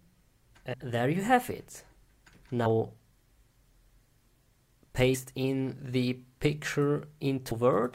there you have it. Now paste in the picture into Word